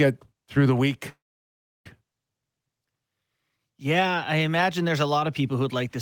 get through the week? Yeah, I imagine there's a lot of people who'd like this